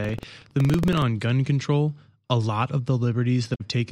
the movement on gun control, a lot of the liberties that I've taken